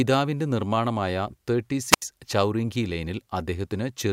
പിതാവിന്റെ നിർമ്മാണമായ തേട്ടിസിക്സ് ചൗറിംഗ്ഗീ ലെയ്നിൽ അദ്ദേഹത്തിന്